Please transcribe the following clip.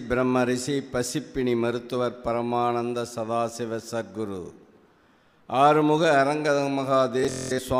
ரிஷி பசிப்பினி மருத்துவர் பரமானந்த சதாசிவ சத்குரு ஆறுமுக அரங்க மகா தேசிக